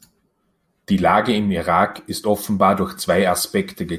Die Lage im Irak ist offenbar durch zwei Aspekte